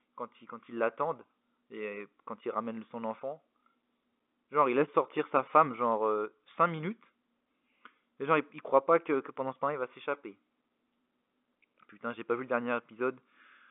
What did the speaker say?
quand ils, quand l'attendent et quand ils ramènent son enfant, genre il laisse sortir sa femme genre 5 euh, minutes. Et genre il, ne croit pas que, que, pendant ce temps il va s'échapper. Putain, j'ai pas vu le dernier épisode,